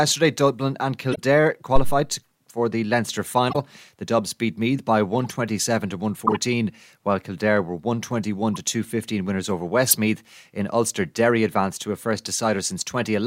yesterday, Dublin and Kildare qualified to for the Leinster final. The Dubs beat Meath by 127 to 114, while Kildare were 121 to 215 winners over Westmeath. In Ulster, Derry advanced to a first decider since 2011